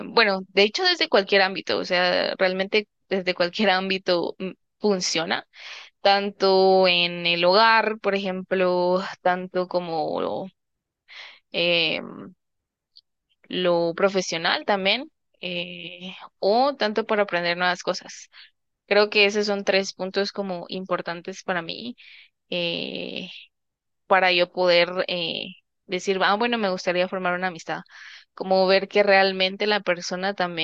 bueno, de hecho desde cualquier ámbito, o sea, realmente desde cualquier ámbito mm, funciona, tanto en el hogar, por ejemplo, tanto como eh, lo profesional también, eh, o tanto por aprender nuevas cosas. Creo que esos son tres puntos como importantes para mí, eh, para yo poder eh, decir, ah, bueno, me gustaría formar una amistad, como ver que realmente la persona también